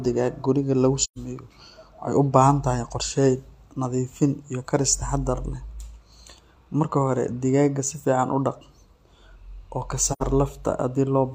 digaag guriga lagu sameeyo waxay u baahan tahay qorsheyn, nadiifin, iyo karis taxadar leh. Marka hore, digaagga si fiican u dhaq oo ka saar lafta haddii loo